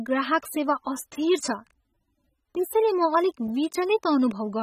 ग्राहक सेवा अस्थिर छ त्यसैले म अलिक विचलित अनुभव